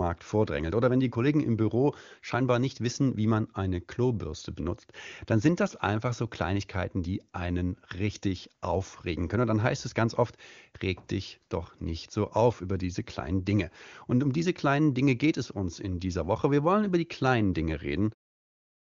vordrängelt oder wenn die Kollegen im Büro scheinbar nicht wissen, wie man eine Klobürste benutzt, dann sind das einfach so Kleinigkeiten, die einen richtig aufregen können. Und dann heißt es ganz oft, reg dich doch nicht so auf über diese kleinen Dinge. Und um diese kleinen Dinge geht es uns in dieser Woche. Wir wollen über die kleinen Dinge reden in unserer